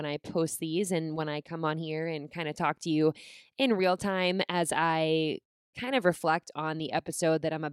I post these and when I come on here and kind of talk to you in real time as I kind of reflect on the episode that I'm